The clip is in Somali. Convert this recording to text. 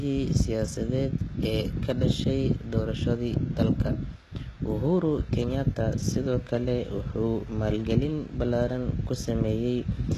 siyaasadeed ee ka dhashay doorashadii dalka. Uhuru Kenyatta sidoo kale wuxuu maalgelin ballaaran.